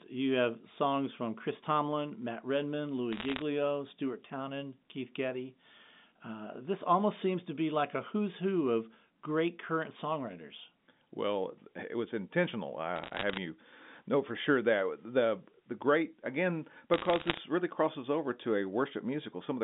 you have songs from Chris Tomlin, Matt Redman, Louie Giglio, Stuart Townend, Keith Getty. Uh, this almost seems to be like a who's who of great current songwriters. Well, it was intentional. I, I have you know for sure that the the great again because this really crosses over to a worship musical some of the